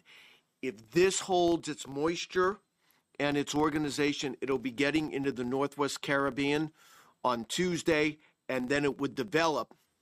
if this holds its moisture, and its organization. It'll be getting into the Northwest Caribbean on Tuesday, and then it would develop.